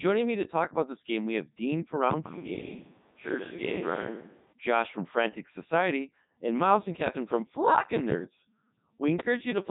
joining me to talk about this game, we have Dean from Round 2 Gaming, Church the Game Grinder, Josh from Frantic Society, and Miles and Catherine from Flockin' Nerds. We encourage you to play